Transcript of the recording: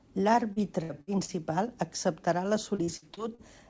L'àrbitre principal acceptarà la sol·licitud